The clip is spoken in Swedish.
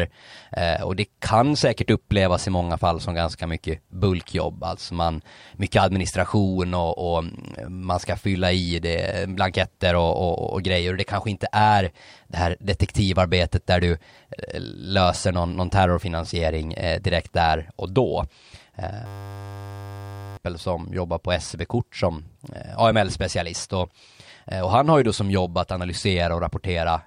eh, och det kan säkert upplevas i många fall som ganska mycket bulkjobb, alltså man, mycket administration och, och mm, man ska fylla i det, blanketter och, och, och grejer och det kanske inte är det här detektivarbetet där du eh, löser någon, någon terrorfinansiering eh, direkt där och då. Eh, exempel som jobbar på SEB-kort som AML-specialist och, och han har ju då som jobb att analysera och rapportera